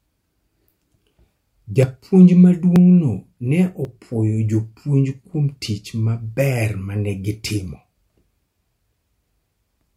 Japuonj maduong'no ne opwoyo jopuonj kuom tich maber ma ne gitimo.